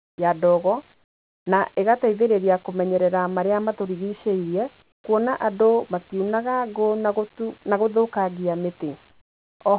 ya ndogo, na ĩgateithĩrĩria kũmenyerera marĩa matũrigicĩirie kuona andũ matiunaga ngũ na gũthũkangia mĩti.